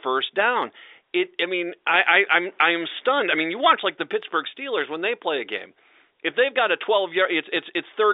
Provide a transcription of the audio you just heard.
first down. It, I mean, I, I, I'm, I am stunned. I mean, you watch like the Pittsburgh Steelers when they play a game. If they've got a 12 yard, it's, it's, it's third